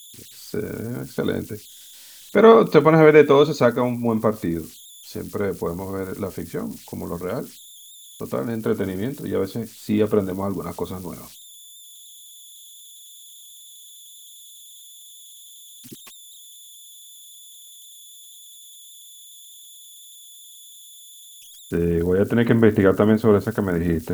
Ex- Excelente. Pero te pones a ver de todo, se saca un buen partido. Siempre podemos ver la ficción como lo real, total entretenimiento y a veces sí aprendemos algunas cosas nuevas. Eh, voy a tener que investigar también sobre esa que me dijiste,